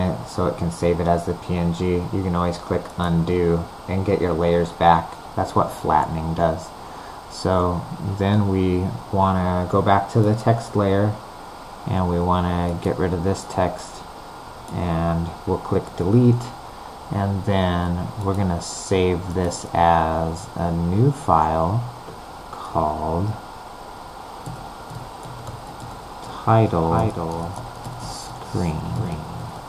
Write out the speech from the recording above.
it so it can save it as the PNG. You can always click undo and get your layers back. That's what flattening does. So then we want to go back to the text layer and we want to get rid of this text and we'll click delete and then we're gonna save this as a new file called title screen